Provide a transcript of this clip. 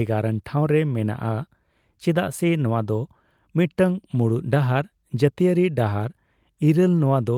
ᱵᱷᱮᱜᱟᱨ ᱟᱱ ᱴᱷᱟᱣ ᱨᱮ ᱢᱮᱱᱟᱜᱼᱟ, ᱪᱮᱫᱟᱜ ᱥᱮ ᱱᱚᱣᱟ ᱫᱚ ᱢᱤᱫᱴᱟᱝ ᱢᱩᱬᱩᱫ ᱰᱟᱦᱟᱨ, ᱡᱟᱹᱛᱤᱭᱟᱹᱨᱤ ᱰᱟᱦᱟᱨ ᱤᱨᱟᱹᱞ , ᱱᱚᱣᱟ ᱫᱚ